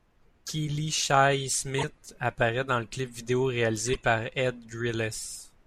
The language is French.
Keely Shaye Smith apparaît dans le clip vidéo réalisé par Edd Griles.